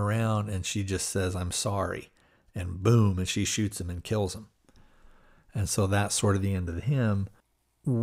around and she just says i'm sorry and boom and she shoots him and kills him and so that's sort of the end of him.